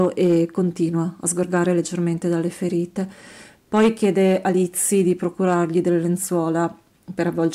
e continua a sgorgare leggermente dalle ferite. Poi chiede a Lizzie di procurargli delle lenzuola per avvolgere